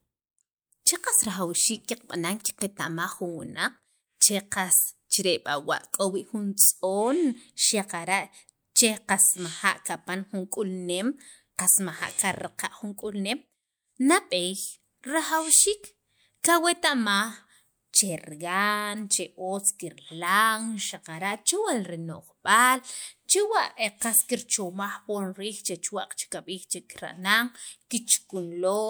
che qas rajawxiik qaqb'anan qaqeta'maj jun wunaq che qs chire' b'awa' k'o wii' jun tz'on xaqara' che maja' kapan jun k'ulneem che maja' kiraqa' jun k'ulneem nab'eey rajawxiik kaweta'maj chergan che otz kirilan xaqara' chewa' rino'jb'aal chewa' qas kirchomaj poon riij che chuwa' che kab'iij kiranan kichukun lon